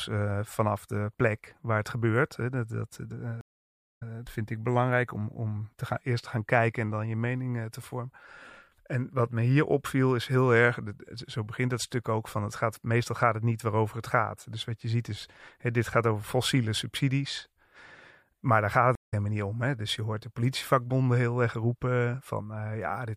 eh, vanaf de plek waar het gebeurt. Dat, dat, vind ik belangrijk om, om te gaan, eerst te gaan kijken en dan je mening te vormen. En wat me hier opviel is heel erg, zo begint dat stuk ook van het gaat, meestal gaat het niet waarover het gaat. Dus wat je ziet is, hè, dit gaat over fossiele subsidies. Maar daar gaat het helemaal niet om. Hè? Dus je hoort de politievakbonden heel erg roepen van eh, ja, dit